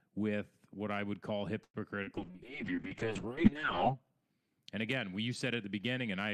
with what I would call hypocritical behavior because right now, and again, you said at the beginning, and I